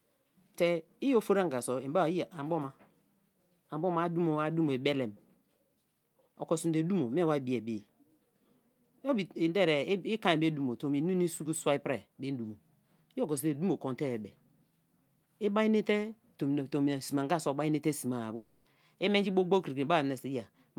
te i-ofori anga so i ba-a a bo ma aboma a dumo i belem oko sme te dumo ani wa bie be-e no be i ke me dumo tomi neinei suku sua-ipri be dumo; i oko sme te dumo kon te-i be, i bai nete tomi sme anga so ba nete sme-a i menji bo gboi kri kri en bai meniso iyea